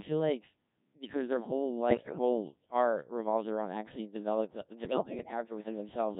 feel like because their whole life, their whole art revolves around actually develop, developing a character within themselves,